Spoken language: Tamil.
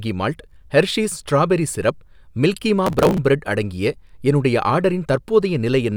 மால்ட் ஹெர்ஷீஸ் ஸ்ட்ராபெரி சிரப் மில்கிமா ப்ரௌன் ப்ரெட் அடங்கிய என்னுடைய ஆர்டரின் தற்போதைய நிலை